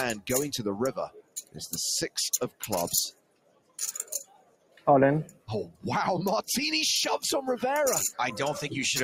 hand going to the river is the six of clubs. All in. Oh, wow, Martini shoves on Rivera. I don't think you should